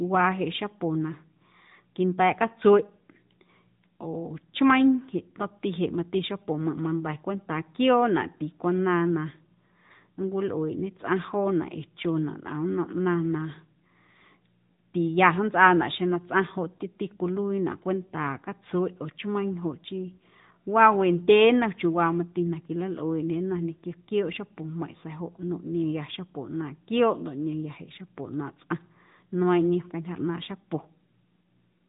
waa jeꞌ xapo na quinda̱a̱ꞌ catsueꞌ oo chmeiiⁿ jeꞌ tomti jeꞌ mati xapomeiⁿꞌ jeꞌ manda̱ cwentaa quiooꞌ joonaꞌ ticwanaaⁿ na nncwilꞌueeꞌñe tsꞌaⁿ joonaꞌ ee chonaꞌ ntꞌom nnom ꞌnaⁿ na tiya nntsꞌaanaꞌ xeⁿ na tsꞌaⁿ joꞌ chii tomti cwiluiinaꞌ cwentaaꞌ catsueꞌ oo chmeiiⁿ joꞌ chii waa wendyee nnom chiuuwaa mati na quilalꞌueeꞌndyena ñequio quiooꞌ xapomeiⁿꞌ sa̱a̱ joꞌ nmeiⁿꞌ niomya xapo ꞌnaaⁿꞌ quiooꞌ ndoꞌ niomya jeꞌ xapo ꞌnaaⁿꞌ tsꞌaⁿ nmeiiⁿꞌ niom cantyja ꞌnaaⁿꞌ xapo.